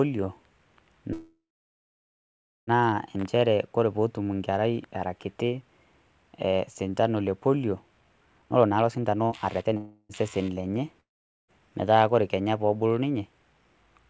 Polio, naa enchere kore pee etum enkerei aa kiti sintano le Polio, nelo naa ilo sintano areten osesen lenye metaa kore kenya peebulu ninye,